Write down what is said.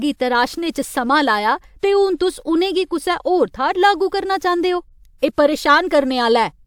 गी तराशने च समां लाया, ते हून तुस उ'नें गी कुसै होर थाह्‌र लागू करना चांह्‌दे ओ? एह् परेशान करने आह्‌ला ऐ।